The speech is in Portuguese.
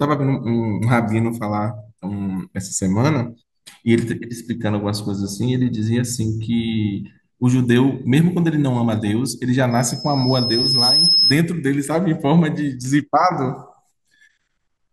estava vendo um, um rabino falar um, essa semana, e ele, ele explicando algumas coisas assim, ele dizia assim que o judeu, mesmo quando ele não ama a Deus, ele já nasce com amor a Deus lá em- dentro dele, sabe? Em forma de dissipado.